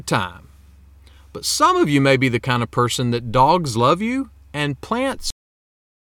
time. But some of you may be the kind of person that dogs love you and plants